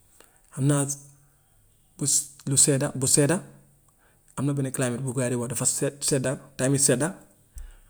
xam naa bu se- bu sedda, bu sedda. Am na benn climat bu gaa yi di wax dafa se- sedda time sedda,